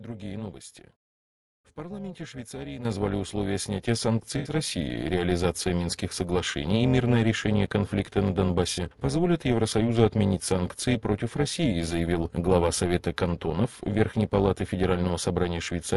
другие новости. В парламенте Швейцарии назвали условия снятия санкций России. Реализация Минских соглашений и мирное решение конфликта на Донбассе позволят Евросоюзу отменить санкции против России, заявил глава Совета кантонов Верхней Палаты Федерального собрания Швейцарии